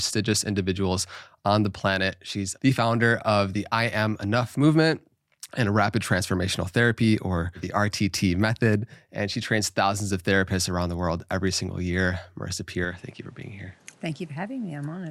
prestigious individuals on the planet. She's the founder of the I Am Enough movement, and a rapid transformational therapy or the RTT method. And she trains thousands of therapists around the world every single year. Marisa Peer, thank you for being here. Thank you for having me. I'm honored.